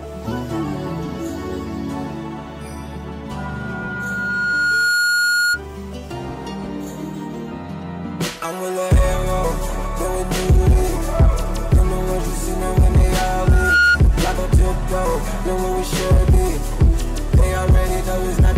I'm with an arrow, going new know where we should be. They already know it's not